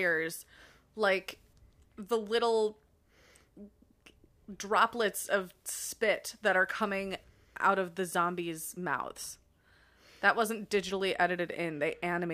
wires like the little droplets of spit that are coming out of the zombies' mouths. That wasn't digitally edited in. They animated